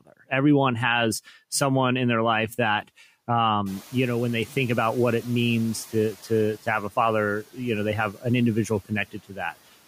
father, everyone has someone in their life that um, you know, when they think about what it means to to to have a father, you know, they have an individual connected to that.